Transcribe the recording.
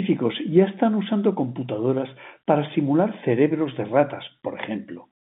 científicos ya están usando computadoras para simular cerebros de ratas, por ejemplo.